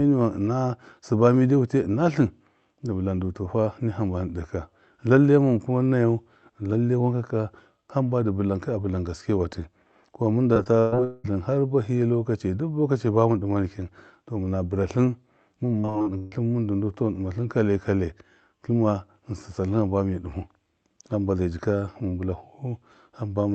tiwan ina sib amide wute ɨnatlɨn da bilan du tɔfa hamba tlɨn de ka lalle mu kanewa lallai wankaka, hamba dɨ bɨlanka a bilan gaskewatṫ kuwa mɨndata gɔde tlɨn har bahɨ duk bamɨn dɨma nikin tɔ mɨna biratlɨn mɨmma mɨn dɨnga tlɨn, mɨn du- ndu tɔ mɨn ɗɨmatlɨn kale kale tlɨmma ghɨnsɨ ta tsatlɨn hamba mi dɨmau, hamba zai jika mɨn bɨlafu hamba